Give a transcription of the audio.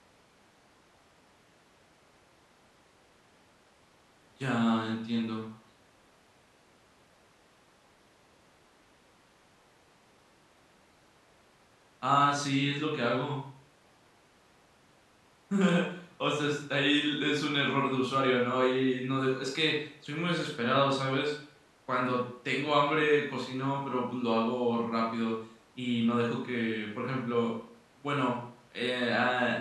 Ya entiendo. Ah, sí, es lo que hago. O sea, es- ahí es un error de usuario, ¿no? y no dejo. Es que soy muy desesperado, ¿sabes? Cuando tengo hambre, cocino, pero pues, lo hago rápido y no dejo que, por ejemplo, bueno, eh, ah,